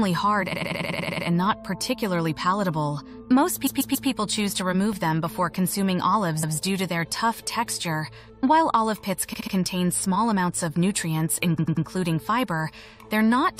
hard and not particularly palatable. Most people choose to remove them before consuming olives due to their tough texture. While olive pits contain small amounts of nutrients, including fiber, they're not